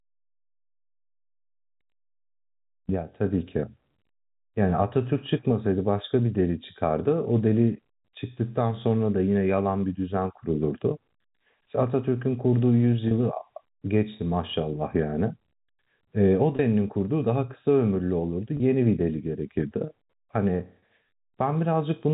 Ya, tabii ki. Yani Atatürk çıkmasaydı başka bir deli çıkardı. O deli çıktıktan sonra da yine yalan bir düzen kurulurdu. İşte Atatürk'ün kurduğu yüzyılı geçti maşallah yani. Eee, o delinin kurduğu daha kısa ömürlü olurdu. Yeni bir deli gerekirdi. Hani ben birazcık bunu